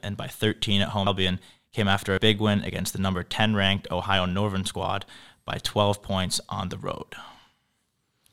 and by 13 at home Albion came after a win against the number 10 ranked Ohio Northern squad by 12 points on the road.